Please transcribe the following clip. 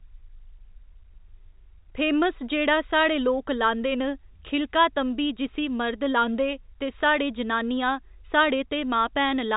famous जेह्‌ड़ा साढ़े लोक लांदे न खिलका तंबी जिसी मर्द लांदे ते साढ़े जनानियां साढ़े ते माँ भैन